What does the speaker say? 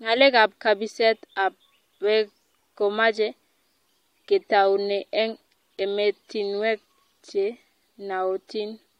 Ngalek ab kabiset ab beek ko mache ketaune eng ematinwek che naotin